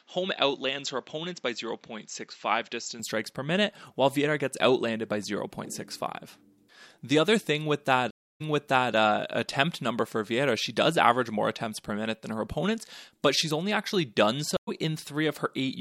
Holm outlands her opponents by 0.65 distance strikes per minute, while Vieira gets outlanded by 0.65. The other thing with that uh, attempt number for Vieira, she does average more attempts per minute than her opponents, but she's only actually done so in three of her eight